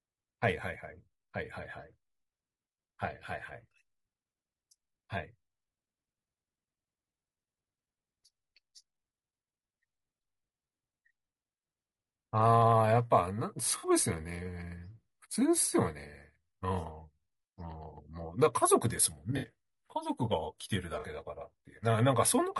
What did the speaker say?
はい、はい、はい。はい、はい、はい。はい、はい、はい。はいああ、やっぱ、な、そうですよね。普通ですよね。うん。うん、もう、だから家族ですもんね。家族が来てるだけだからっていう。な、なんか、その